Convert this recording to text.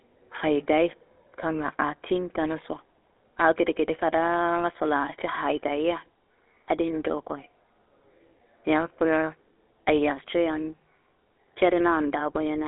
hayigayi kamma aa tiyin tenaso, aa gedegede kadaa ngaso larcu hayigaya adin ndo goyi. Yam kuna ayalco yam cedenan daa goyena